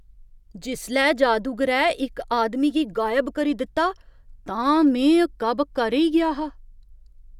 जिसलै जादूगरै इक आदमी गी गायब करी दित्ता तां में हक्का बक्का रेही गेआ हा!